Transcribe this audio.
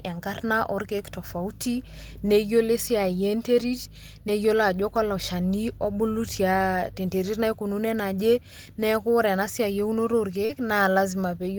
enkarna orkeek tofauti, neyiolo esiai enterit, neyiolo ajo kalo shani obulu tia te neterit naikunuo enaje. Neeku ore ena siai eunoto orkeek naa lazima pee